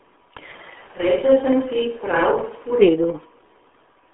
Rekla sem si: 'Prav, v redu.